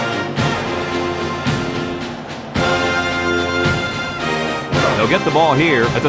the ball here at the